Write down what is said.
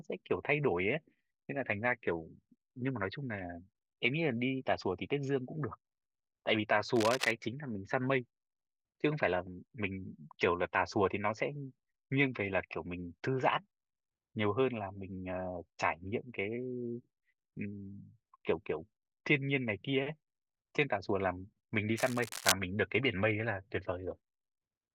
sẽ kiểu thay đổi ấy nên là thành ra kiểu nhưng mà nói chung là em nghĩ là đi Tà Xùa thì Tết Dương cũng được tại vì Tà Xùa ấy, cái chính là mình săn mây chứ không phải là mình kiểu là Tà Xùa thì nó sẽ nghiêng về là kiểu mình thư giãn nhiều hơn là mình ờ, trải nghiệm cái ừm, kiểu kiểu thiên nhiên này kia ấy trên tà rùa là mình đi săn mây và mình được cái biển mây đấy là tuyệt vời rồi